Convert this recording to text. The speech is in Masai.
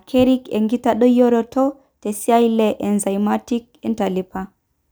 kerik enkitadoyioroto tesiai e enzymatic entalipa.